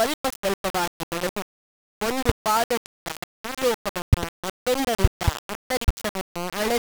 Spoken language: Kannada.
ಸ್ವಲ್ಪ ಸ್ವಲ್ಪವಾಗಿ ಬೆಳೆದು ಒಂದು ಪಾದ ದಿಂದ ಭೂಲೋಕವನ್ನೂ ಮತ್ತೊಂದ್ದರಿಂದ ಅಂತರಿಕ್ಷವನ್ನೂ